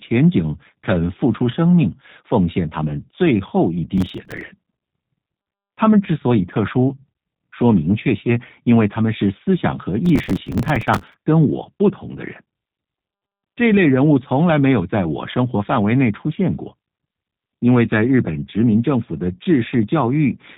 前景，肯付出生命、奉献他们最后一滴血的人。他们之所以特殊，说明确些，因为他们是思想和意识形态上跟我不同的人。这类人物从来没有在我生活范围内出现过，因为在日本殖民政府的制式教育，